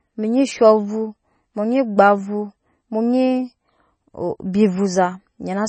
munyi shovu manyi gba vu manyi bi ovuza nyina